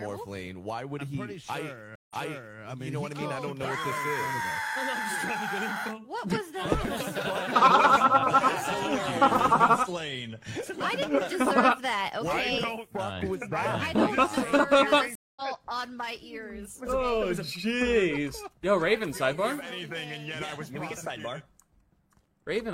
morphling, why would I'm he? Pretty sure. I, I mean, you know what I mean? I oh, don't know what this is. What was that? Slain. I didn't deserve that. Okay. Why fuck was that? I don't deserve an on my ears. Oh, jeez. Yo, Raven, sidebar. Anything, and yet I was can we get sidebar? Raven,